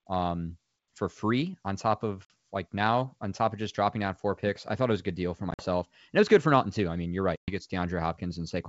um, for free on top of like now on top of just dropping down four picks. I thought it was a good deal for myself. And it was good for Naughton too. I mean, you're right. gets DeAndre Hopkins and Saquon